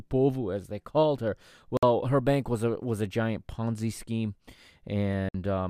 povo, as they called her. Well, her bank was a was a giant Ponzi scheme, and